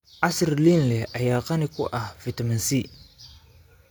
Casiir liin leh ayaa qani ku ah fitamiin C.